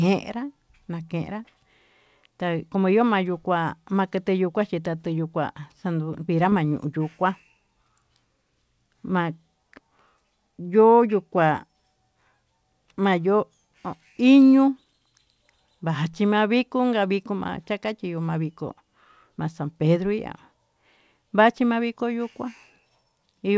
nakera nakerá ta'a komo yo mayukua, maketa yuu maketa tuyuu kua xandu purama kua mayo yuu kua, mayó iño machikoman viko maviko machá chachio maviko ma'a san pedro ya'á vaxhima viko yuu kuá iho